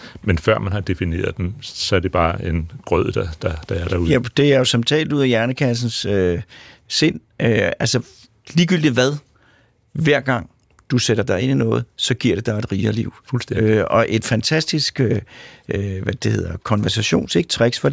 men før man har defineret den, så er det bare en grød, der, der, der er derude. Ja, det er jo som talt ud af hjernekassens øh, sind. Øh, altså ligegyldigt hvad, hver gang du sætter dig ind i noget, så giver det dig et rigere liv. Fuldstændig. Øh, og et fantastisk, øh, øh hvad det hedder, konversations, ikke tricks, for